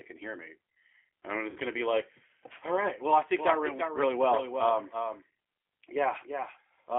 that can hear me. And I'm just going to be like, "All right. Well, I think that went really well. Um yeah.